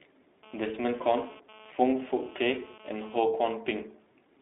Desmond Kon Foong Fook Kay and Ho Kwon Ping